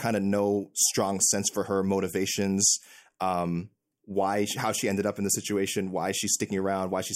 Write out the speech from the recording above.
kind of no strong sense for her motivations. Um, why how she ended up in the situation why she's sticking around why she's